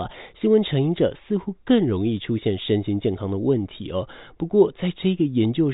了，新闻成瘾者似乎更容易出现身心健康的问题哦。不过在这个研究